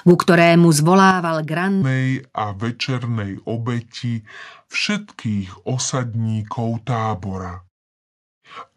ku ktorému zvolával grannej a večernej obeti všetkých osadníkov tábora.